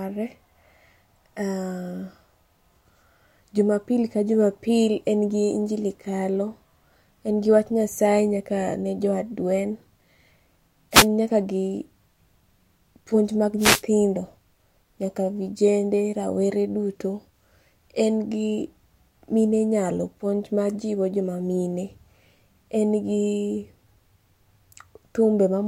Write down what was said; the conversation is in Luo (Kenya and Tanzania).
Jumapil kajumapil en gi injili kalo, en gi wach nyasaye nyakane joadwen, en nyakagi puonj mag nyithindo, nyaka vijende, rawere duto. En gi mine nyalo, puonj majiwo joma mine. En gi thumbe